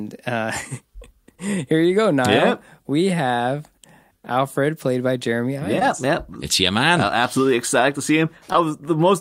uh, here you go, Niall. Yep. We have Alfred, played by Jeremy Irons. Yeah, yeah. It's your man. I'm uh, absolutely excited to see him. I was the most